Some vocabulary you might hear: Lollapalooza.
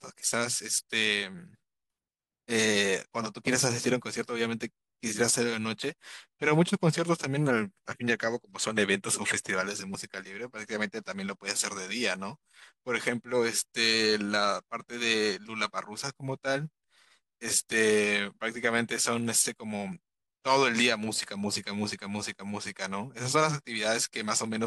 quizás este eh, cuando tú quieres asistir a un concierto, obviamente quisieras hacerlo de noche, pero muchos conciertos también, al, al fin y al cabo, como son eventos o festivales de música libre, prácticamente también lo puedes hacer de día, ¿no? Por ejemplo, este, la parte de Lollapalooza como tal, este, prácticamente son este como todo el día música, música, música, música, música, ¿no? Esas son las actividades que más o menos